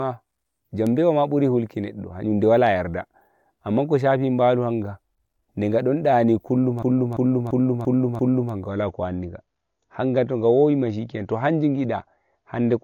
ma jon bewa ma buri hulki neddo hayum de wala yarda amman ko shafi balu hanga de ga don dani kullum hanga wala ko wanni ga hanga to ga wowi ma shike nan to hanjum gida hande ko dabba jon irin fulbe meden